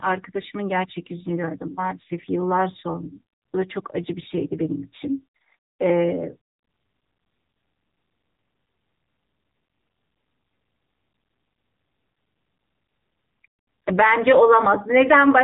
arkadaşımın gerçek yüzünü gördüm maalesef yıllar sonra. Bu da çok acı bir şeydi benim için. E, bence olamaz. Neden